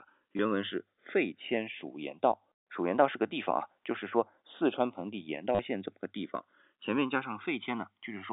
原文是废迁蜀盐道，蜀盐道是个地方啊，就是说四川盆地盐道县这么个地方。前面加上废迁呢，就是说